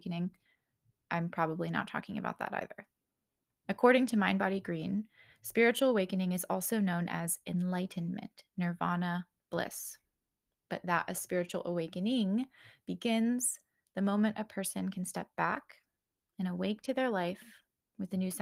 awakening, I'm probably not talking about that either. According to Mind Body Green, spiritual awakening is also known as enlightenment, nirvana, bliss. But that a spiritual awakening begins the moment a person can step back and awake to their life with a new